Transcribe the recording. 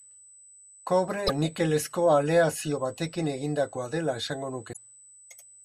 Kobre nikelezko aleazio batekin egindakoa dela esango nuke.